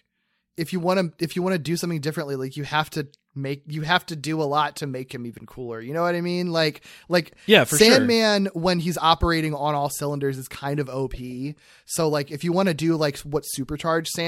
if you want to if you want to do something differently like you have to make you have to do a lot to make him even cooler. You know what I mean? Like like yeah, for Sandman sure. when he's operating on all cylinders is kind of OP. So like if you want to do like what supercharged